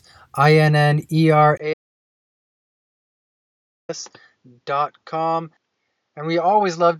I N N E R A S dot com. And we always love